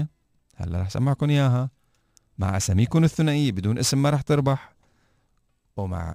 هلا رح سمعكم اياها مع اساميكم الثنائيه بدون اسم ما رح تربح ومع